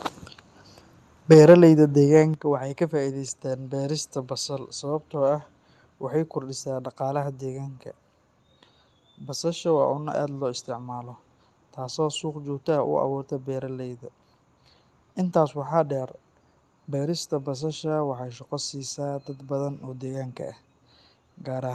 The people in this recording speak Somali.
Beeraleyda deegaanka waxay ka faa'iidaystaan beerista basal sababtoo ah waxay kordhisaa dhaqaalaha deegaanka. Basasha waa cunno aad loo isticmaalo, taasoo suuq joogto ah u abuurta beeraleyda. Intaas waxaa dheer, beerista basasha waxay shaqo siisaa dad badan oo deegaanka ah, gaar